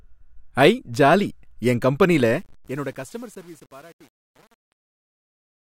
ஐ jolly! என் கம்பெனில என்னோட கஸ்டமர் சர்வீஸ பாராட்டி போனஸ் கொடுத்தாங்களே!